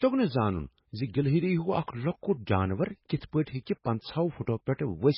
توٚگ نہ زانُن زِ گلہری ہیو اکھ لۄکٹ جانور کتھ پٲٹھۍ ہیٚکہ پَنٛژاہ ہو فُٹو پیٹھٕ ؤسۍ